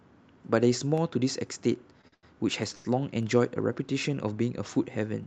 but there is more to this estate which has long enjoyed A reputation of being A food haven